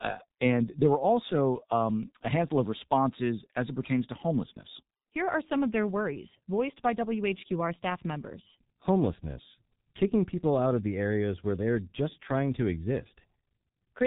Uh, and there were also um, a handful of responses as it pertains to homelessness. Here are some of their worries, voiced by WHQR staff members. Homelessness, kicking people out of the areas where they're just trying to exist